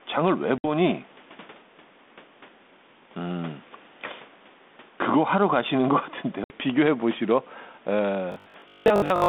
장을 왜 보니? 음, 그거 하러 가시는 것 같은데요. 비교해 보시러 시장 상황을